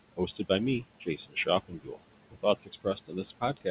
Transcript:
hosted by me, Jason Schaffenbuhl. The thoughts expressed in this podcast are